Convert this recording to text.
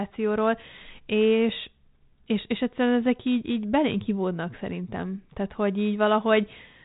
kommunikációról, és, és, és egyszerűen ezek így, így belénk kivódnak szerintem. Tehát, hogy így valahogy,